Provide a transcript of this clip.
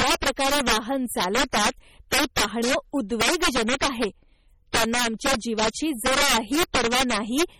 ज्याप्रकारे वाहन चालवतात ते पाहणं उद्वेगजनक आहे. त्यांना आमच्या जीवाची जराही पर्वा नाही